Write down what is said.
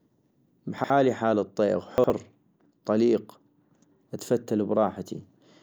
، حالي حال الطيغ حر طليق اتفتل براحتي